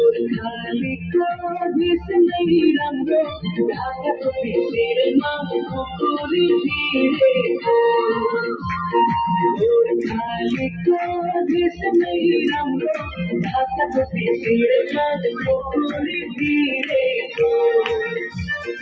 गोरखालिका